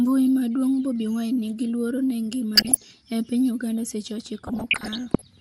Mbui maduong' Bobi Wine 'ni gi luoro ne ngimane' e piny Uganda seche 9 mokalo